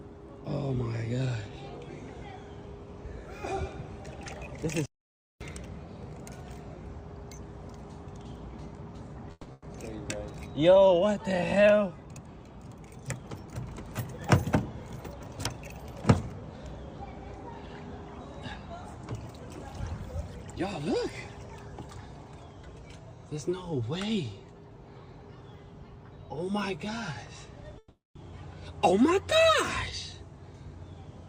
Oh my god. This is Yo, what the hell? Y'all look. There's no way. Oh my gosh. Oh my gosh.